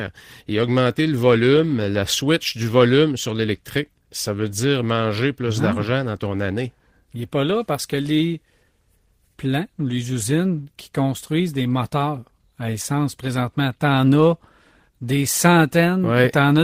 et augmenter le volume, la switch du volume sur l'électrique. Ça veut dire manger plus ah. d'argent dans ton année. Il n'est pas là parce que les plans, les usines qui construisent des moteurs à essence présentement, t'en as des centaines, t'en as